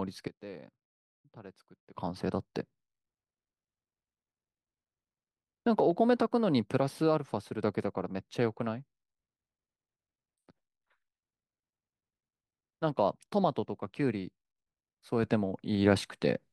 り付けて、タレ作って完成だって。なんかお米炊くのにプラスアルファするだけだからめっちゃ良くないなんかトマトとかキュウリ添えてもいいらしくて、